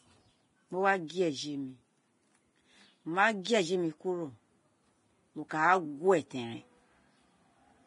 wo ma guẹ ẹji mi kuro, wo káá gue teren